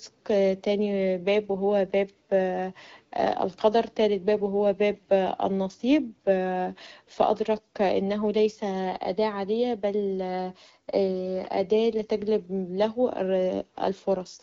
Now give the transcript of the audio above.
و تاني باب و هو باب القدر و تالت باب وهو باب النصيب فأدرك بانه لسه اداء عاديه لكنها اداء لتجلب له الفرص.